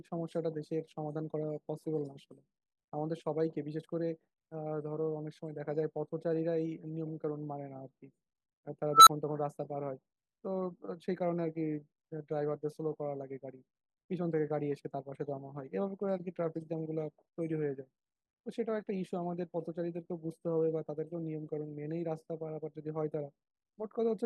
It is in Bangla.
সমস্যাটা দেশের সমাধান করা পসিবল না আসলে আমাদের সবাইকে বিশেষ করে আহ ধরো অনেক সময় দেখা যায় পথচারীরা এই নিয়ম কানুন মানে না আর কি আর তারা যখন তখন রাস্তা পার হয় তো আহ, সেই কারণে আর কি ড্রাইভারদের স্লো করা লাগে গাড়ি পিছন থেকে গাড়ি এসে তার পাশে জমা হয় এভাবে করে আর কি ট্রাফিক জ্যাম গুলো তৈরি হয়ে যায় তো সেটাও একটা ইস্যু আমাদের পথচারীদেরকেও বুঝতে হবে বা তাদেরকেও নিয়ম কানুন মেনেই রাস্তা পারাপার যদি হয় তারা মোট কথা হচ্ছে